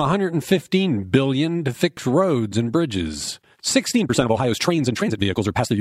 115 billion to fix roads and bridges. 16% of Ohio's trains and transit vehicles are past their